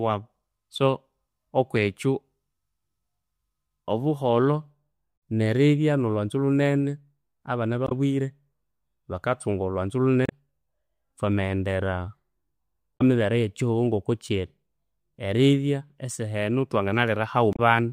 ahawabu. So okwekyu, obuholho neribya nolhwanzu lhunene, abana abamunabwire bakathunga olhwanzu lhunene thwamaghendera okwamibere eyekyihugho ngokukyiri, eribya esaha enu ithwanginalira haghuma ngabana,